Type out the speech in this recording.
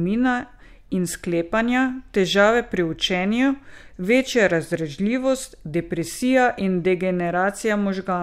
spomina in sklepanja, težave pri učenju, večja razdražljivost, depresija in degeneracija možganov.